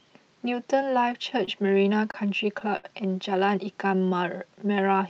Newton Life Church Marina Country Club and Jalan Ikan Merah